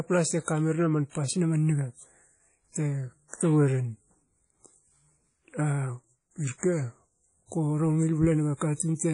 tapla has te kameren aman pasin aman niga te kto woren irke ko ron ngil blenga katun te